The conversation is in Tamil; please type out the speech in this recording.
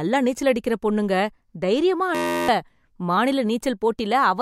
நல்லா நீச்சலடிக்கற பொண்ணுங்க... தைரியமா மாநில நீச்சல் போட்டில